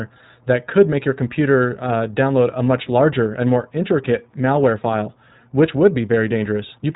that could make your computer uh, download a much larger and more intricate malware file. Which would be very dangerous. You